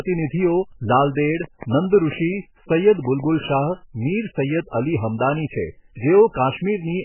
પ્રતિનિધિઓ લાલદેડ, નંદઋષિ, સૈયદ બુલબુલ શાહ, મીર સૈયદ અલી હમદાની છે જેઓ કાશ્મીરની